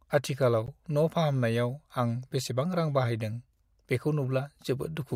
आथिखालाव न' फाहामनायाव आं बेसेबां रां बाहायदों, बेखौ नुब्ला जोबोद दुखु